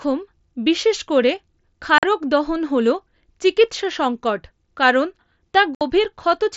বিশেষ করে ক্ষারক দহন হল চিকিৎসা সঙ্কট, কারণ তা গভীর ক্ষতচিহ্ন